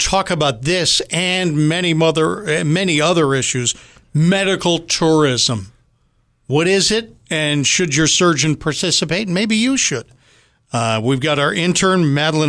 talk about this and many mother eh, many other issues. Medical tourism, what is it, and should your surgeon participate? Maybe you should. Uh, we've got our intern Madeline